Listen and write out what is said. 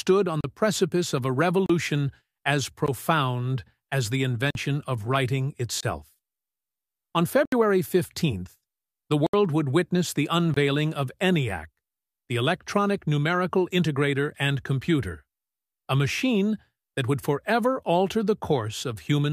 stood on the precipice of a revolution as profound as the invention of writing itself. On February 15th, the world would witness the unveiling of ENIAC, the Electronic Numerical Integrator and Computer, a machine that would forever alter the course of human